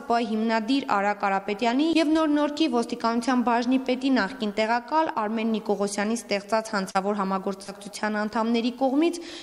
ՍՊ հիմնադիր Արա Կարապետյանի եւ Նոր-Նորքի ոստիկանության բաժնի պետի նախկին տեղակալ Արմեն Նիկողոսյանի ստեղծած հանցավոր համագործակցության անդամների կողմից